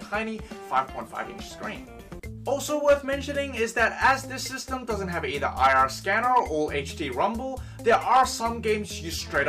tiny 5.5 inch screen. Also worth mentioning is that as this system doesn't have either IR scanner or HD rumble, there are some games you straight